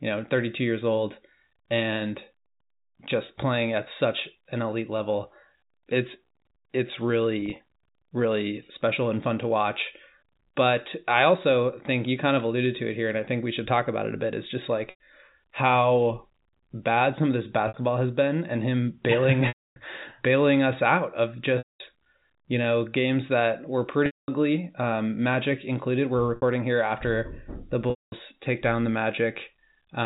you know, 32 years old and just playing at such an elite level. It's it's really, really special and fun to watch. But I also think you kind of alluded to it here, and I think we should talk about it a bit. Is just like how bad some of this basketball has been, and him bailing, bailing us out of just you know games that were pretty ugly, um, Magic included. We're recording here after the Bulls take down the Magic